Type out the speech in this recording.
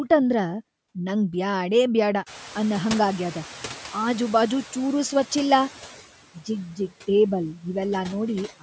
ಊಟಂದ್ರ ನಂಗ್ ಬ್ಯಾಡೇಬ್ಯಾಡ ಅನ್ನಹಂಗಾಗ್ಯಾದ, ಆಜೂಬಾಜೂ ಚೂರೂ ಸ್ವಚ್ಛಿಲ್ಲಾ, ಜಿಡ್‌ಜಿಡ್ ಟೇಬಲ್‌ ಇವೆಲ್ಲಾ ನೋಡಿ